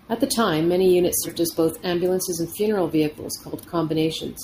At the time, many units served as both ambulances and funeral vehicles, called combinations.